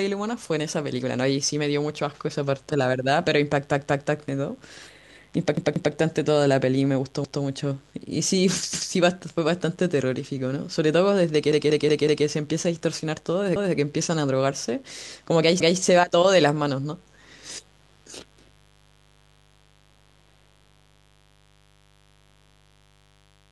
águila humana fue en esa película, ¿no? Y sí me dio mucho asco esa parte, la verdad, pero impactante todo. Impactante toda la peli, me gustó mucho. Y sí, sí bast- fue bastante terrorífico, ¿no? Sobre todo desde que se empieza a distorsionar todo, desde que empiezan a drogarse, como que ahí se va todo de las manos, ¿no?